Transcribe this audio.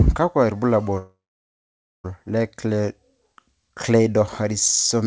kakwa ibulabul le Cleidorhizomelic